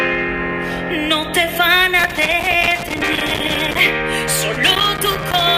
tenerte, tenerte.